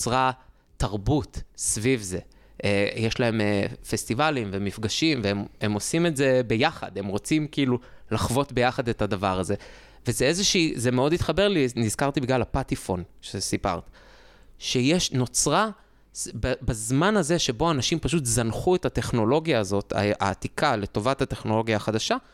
נוצרה תרבות סביב זה. אה, יש להם אה, פסטיבלים ומפגשים, והם עושים את זה ביחד, הם רוצים כאילו לחוות ביחד את הדבר הזה. וזה איזושהי, זה מאוד התחבר לי, נזכרתי בגלל הפטיפון שסיפרת, שיש, נוצרה בזמן הזה שבו אנשים פשוט זנחו את הטכנולוגיה הזאת, העתיקה, לטובת הטכנולוגיה החדשה,